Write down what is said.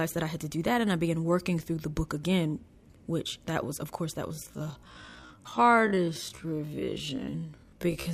that I had to do that and I began working through the book again, which that was of course that was the hardest revision because